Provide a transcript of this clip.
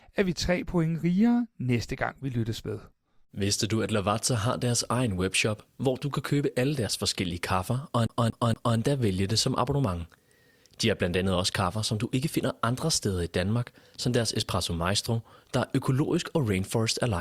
er vi tre point rigere næste gang vi lyttes ved. Vidste du, at Lavazza har deres egen webshop, hvor du kan købe alle deres forskellige kaffer og endda vælge det som abonnement? De har blandt andet også kaffer, som du ikke finder andre steder i Danmark, som deres Espresso Maestro, der er økologisk og Rainforest Alliance